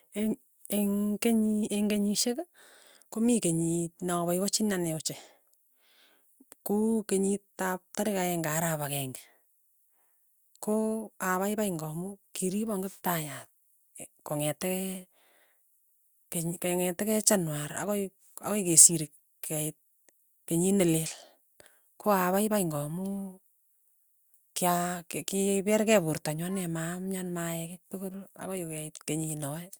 Eng' eng' keny eg' kenyishek ko mii kenyit na paipachini ane ochei, ku kenyitap tarik aeng'e arap akeng'e, ko apaipai ng'amu kiripon kiptaiyat kong'etee keny keng'etekee chanuar ako akoi ke siir keit kenyit nelelel, ko apaipai ng'amuu kya keki kikeper porto nyu ane maamyan maaikei tukul, akoi keit kenyinoe,